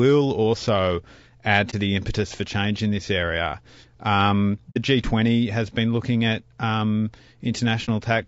will also add to the impetus for change in this area. Um, G20 has been looking at um, international tax